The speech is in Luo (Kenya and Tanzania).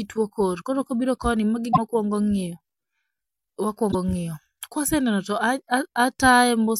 gi two kor, koro kobiro koni magi e gikmawakwongo ng'iyo, wakwongo ng'iyo. Kwaseneno to ataye mos